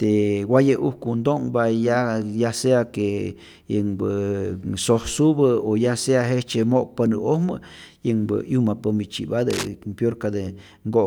este waye ujku nto'nhpa ya ya sea que yänhpä sosupä o ya sea jejtzye mo'kpa nä'ojmä, yänhpä 'yuma pami tzyi'patä y y peor katä